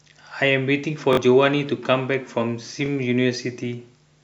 I am waiting for Jovanni to come back from Sim University